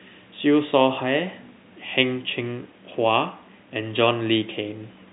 Siew Shaw Her Heng Cheng Hwa and John Le Cain